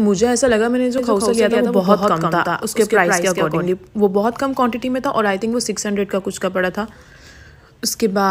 मुझे ऐसा लगा मैंने जो खौसा लिया था वो बहुत कम था उसके प्राइस के अकॉर्डिंगली वो बहुत कम क्वांटिटी में था और आई थिंक वो सिक्स हंड्रेड का कुछ का पड़ा था उसके